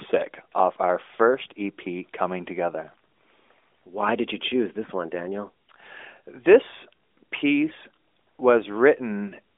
"Lovesick" off our first EP, "Coming Together." Why did you choose this one, Daniel? This piece was written